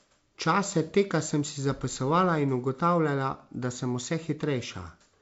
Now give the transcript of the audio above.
Čase teka sem si zapisovala in ugotavljala, da sem vse hitrejša.